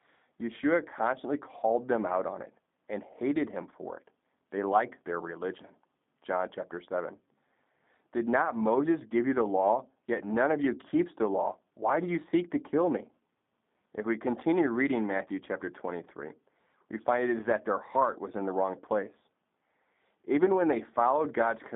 Yeshua constantly called them out on it and hated him for it. They liked their religion. John chapter 7. Did not Moses give you the law, yet none of you keeps the law? Why do you seek to kill me? If we continue reading Matthew chapter 23, we find it is that their heart was in the wrong place. Even when they followed God's